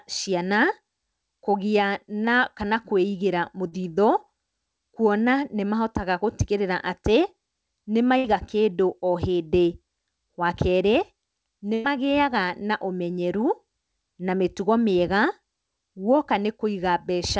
ciana kũgĩa na, kana kwĩigĩra mũthithũ, kũona nĩ mahotaga gũtigĩrĩra atĩ nĩ maiga kĩndũ o hĩndĩ. Wa kerĩ, nĩ magĩaga na ũmenyeru na mĩtugo mĩega gũoka nĩ kũiga mbeca.